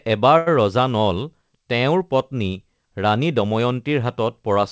এবাৰ ৰজা নল তেওঁৰ পত্নী ৰাণী দময়ন্তীৰ হাতত পৰাস্ত